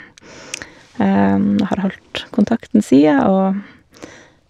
Og har holdt kontakten sia og,